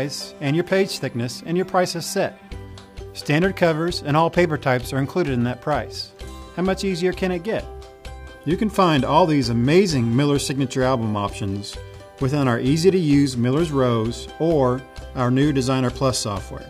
and your page thickness and your price is set. Standard covers and all paper types are included in that price. How much easier can it get? You can find all these amazing Miller Signature album options within our easy to use Miller's ROES or our new Designer Plus software.